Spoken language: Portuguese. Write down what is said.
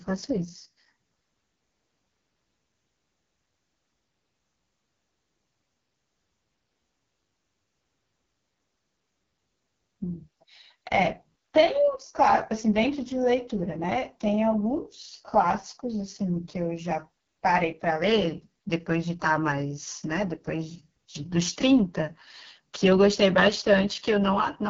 faço isso. É, tem uns clássicos, assim, dentro de leitura, né? Tem alguns clássicos, assim, que eu já parei para ler, depois de estar mais, né, depois de- de- dos trinta que eu gostei bastante, que eu não, a-